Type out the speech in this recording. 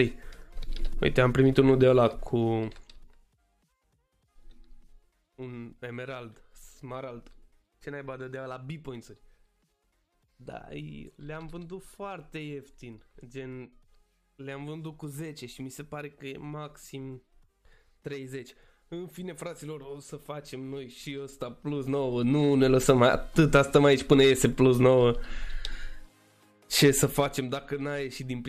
Uite, am primit unul de ăla cu un emerald, smarald, ce naiba de la B-points-uri. Da, le-am vândut foarte ieftin, gen le-am vândut cu 10 și mi se pare că e maxim 30. În fine, fraților, o să facem noi și ăsta plus 9, nu ne lăsăm atât, stăm aici până iese plus 9. Ce să facem dacă n-a ieșit din